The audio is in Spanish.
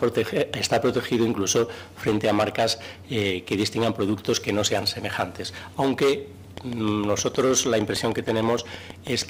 proteger, a estar protegido incluso frente a marcas eh, que distingan productos que no sean semejantes, aunque Mm, nosotros la impresión que tenemos es